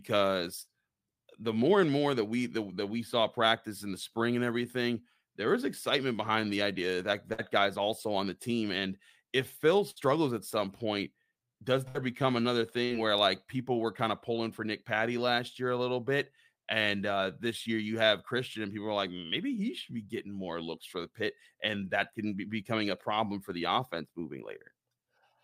Because the more and more that we the, that we saw practice in the spring and everything, there is excitement behind the idea that that guy's also on the team. And if Phil struggles at some point, does there become another thing where like people were kind of pulling for Nick Patti last year a little bit? And uh, this year you have Christian, and people are like, mm, maybe he should be getting more looks for the pit, and that can be becoming a problem for the offense moving later.